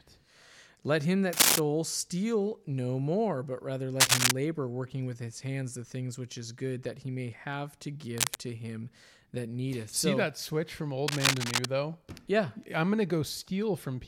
it. Let him that stole steal no more, but rather let him labor, working with his hands the things which is good, that he may have to give to him that needeth. See so, that switch from old man to new, though? Yeah. I'm going to go steal from